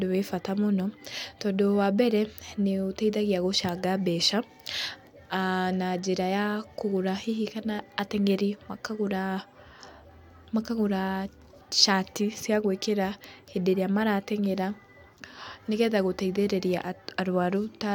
wĩ bata mũno. Tondũ wambere, nĩ ũteithagia gũcanga mbeca na njĩra ya kũgũra, hihi kana ateng'eri makagũra cati cia gwĩkĩra hĩndĩ ĩrĩa marateng'era, nĩ getha gũteithĩrĩria arũaru ta